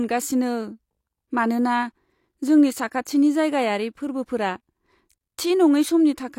मोनगासिनो, मानोना जोंनि साखाथिनि जायगायारि फोर्बोफोरा थि नङै समनि थाखाय